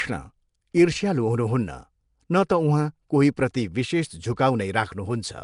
ईर्ष्यालु हुनुहुन्न, न त उहाँ कोहीप्रति विशेष झुकाउ नै राख्नुहुन्छ।